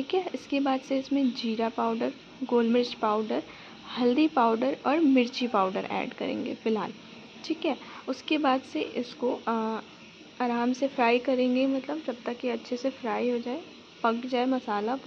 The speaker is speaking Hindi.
ठीक है इसके बाद से इसमें जीरा पाउडर गोल मिर्च पाउडर हल्दी पाउडर और मिर्ची पाउडर ऐड करेंगे फ़िलहाल ठीक है उसके बाद से इसको आ, आराम से फ्राई करेंगे मतलब जब तक ये अच्छे से फ्राई हो जाए पक जाए मसाला